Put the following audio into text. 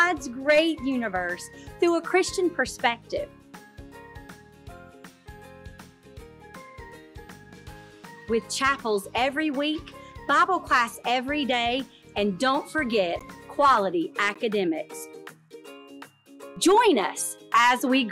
great universe through a Christian perspective. With chapels every week, Bible class every day, and don't forget quality academics. Join us as we